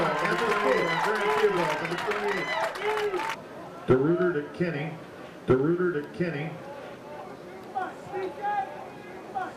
shot and the score, Grant Theobald, number 28. Deruder to Kenny.